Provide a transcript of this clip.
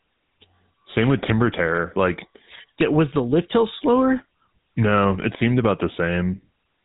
Same with Timber Terror. Like, was the lift hill slower? No, it seemed about the same.